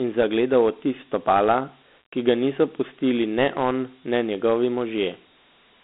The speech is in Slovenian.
in zagledal odtis stopala, ki ga niso pustili ne on ne njegovi možje.